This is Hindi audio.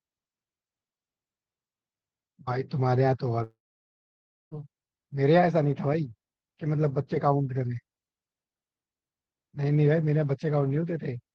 भाई तुम्हारे यहाँ तो और तो मेरे यहाँ ऐसा नहीं था भाई कि मतलब बच्चे काउंट करें नहीं नहीं भाई मेरे यहाँ बच्चे काउंट नहीं होते थे